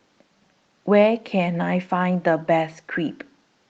Where Can I Find The Best Crepe